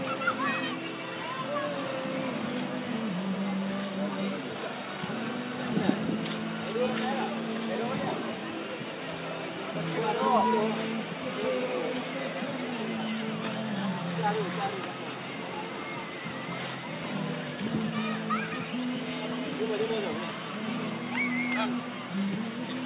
Đúng rồi, đúng rồi, đúng rồi. Vâng. Thì nó